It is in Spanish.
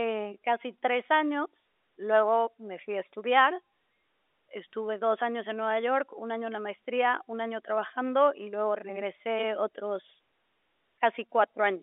eh, casi tres años, luego me fui a estudiar, estuve dos años en Nueva York, un año en la maestría, un año trabajando y luego regresé otros casi cuatro